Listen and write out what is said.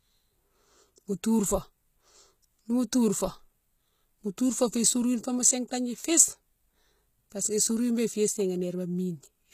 mo toure fo, nimo toure fo, mo touro fou sourou youne fomo sitandji fise parce que sourou youne béne ifiyé sigane nirema mine,